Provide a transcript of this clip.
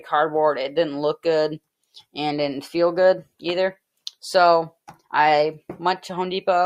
cardboard. It didn't look good, and didn't feel good either. So, I went to Home Depot,